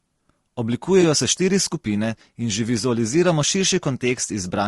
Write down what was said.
Oblikujejo se štiri skupine in že vizualiziramo širši kontekst izbranih